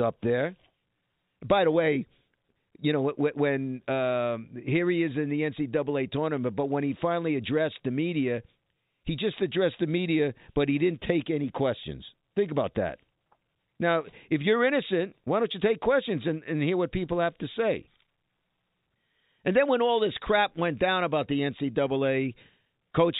up there. By the way, you know, when um, here he is in the NCAA tournament, but when he finally addressed the media, he just addressed the media, but he didn't take any questions. Think about that. Now, if you're innocent, why don't you take questions and, and hear what people have to say? And then when all this crap went down about the NCAA, Coach